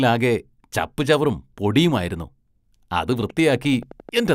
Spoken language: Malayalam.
മുറിയിലാകെ ചപ്പുചവറും പൊടിയുമായിരുന്നു, അത് വൃത്തിയാക്കി എന്റെ